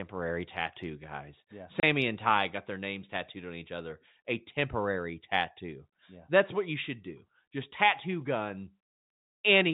temporary tattoo, guys. Yeah. Sammy and Ty got their names tattooed on each other. A temporary tattoo. Yeah. That's what you should do. Just tattoo gun